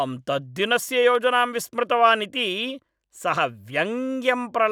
अहं तद्दिनस्य योजनां विस्मृतवान् इति सः व्यङ्ग्यं